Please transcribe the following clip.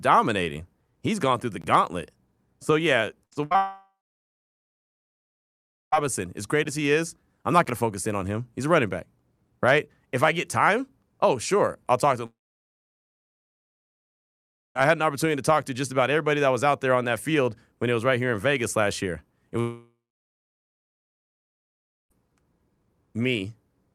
dominating. He's gone through the gauntlet. So, yeah, so wide Robinson, as great as he is, I'm not going to focus in on him. He's a running back, right? If I get time, oh, sure, I'll talk to him. had an opportunity to talk to just about everybody that was out there on that field when it was right here in Vegas last year. It was me